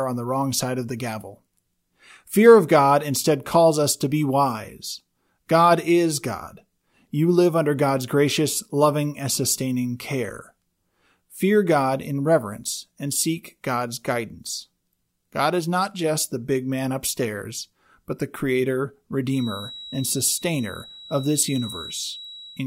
on the wrong side of the gavel. Fear of God instead calls us to be wise. God is God. You live under God's gracious, loving, and sustaining care. Fear God in reverence and seek God's guidance. God is not just the big man upstairs, but the creator, redeemer, and sustainer of this universe,